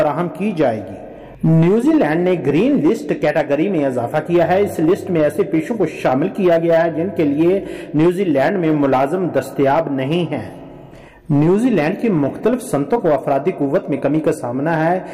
फराहम की जाएगी न्यूजीलैंड ने ग्रीन लिस्ट कैटेगरी में इजाफा किया है इस लिस्ट में ऐसे पेशों को शामिल किया गया है जिनके लिए न्यूजीलैंड में मुलाजम दस्तियाब नहीं हैं न्यूजीलैंड के मुख्तलिफ संतों को अफराधी कुत में कमी का सामना है